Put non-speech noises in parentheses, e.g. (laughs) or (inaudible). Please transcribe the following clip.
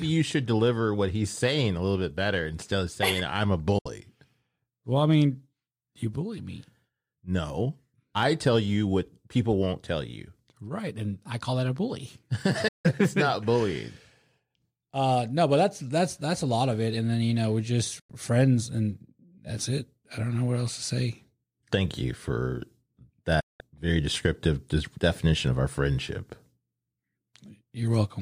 you should deliver what he's saying a little bit better instead of saying (laughs) i'm a bully well i mean you bully me no i tell you what people won't tell you right and i call that a bully (laughs) it's not bullying (laughs) uh no but that's that's that's a lot of it and then you know we're just friends and that's it i don't know what else to say thank you for that very descriptive definition of our friendship. You're welcome.